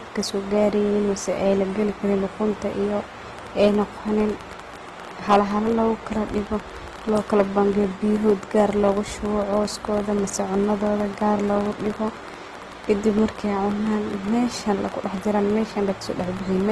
kasogareynin mise ay lagali karin lugunta iyo ay noogonin hala hala logokaladigo loo kala bangeyo biyohodha gaar loogoshuwo coos kodha mise cunadhodha gaar logadigo kadib marki ay cunan meshan lay kudaxjiraan meshan ay kaso daxbixin